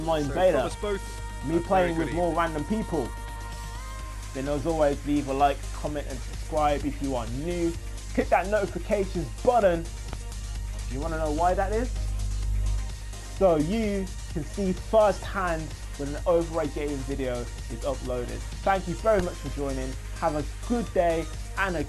Online so beta, both me playing with more random people. Then as always, leave a like, comment, and subscribe if you are new. Click that notifications button. Do you want to know why that is? So you can see firsthand when an overrated gaming video is uploaded. Thank you very much for joining. Have a good day and a